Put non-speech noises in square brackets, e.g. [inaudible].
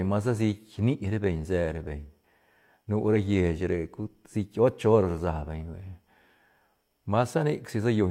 masa siic ni ra beñ se ra beñ nu ra lleiche re [unintelligible] sic ocho horas rsa beñ hui masa nic si se lluñ